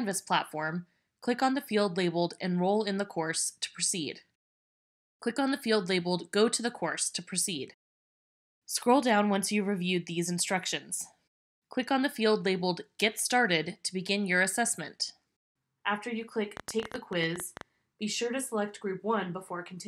platform, click on the field labeled Enroll in the course to proceed. Click on the field labeled Go to the course to proceed. Scroll down once you've reviewed these instructions. Click on the field labeled Get Started to begin your assessment. After you click Take the Quiz, be sure to select Group 1 before